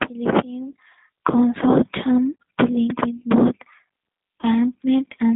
Philippine consortium to link with both BancNet and